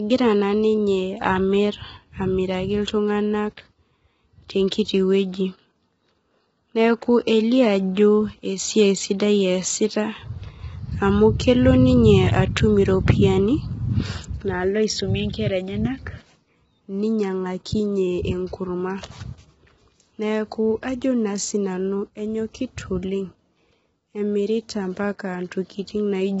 egira na ninye amiraki ltunganak tenkiti wueji neaku elio ajo esiai sidai easita amu kelo ninye atum iropiyiani nalo aisumie nkera enyenak ninyangakinye enkurma neaku ajo na sinanu enyokita oleng emirita ntokitin naijo